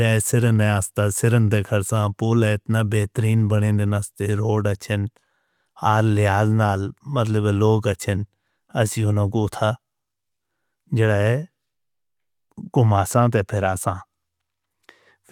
دریا سرندے ہاستا سرندے کرسا، پول اتنا بہترین بنے دے ناستے، روڈ اچھن، آل لیال نال، مرلے لوگ اچھن، اس ہی انہاں کو اتھا گھوماتا تے پھراتا。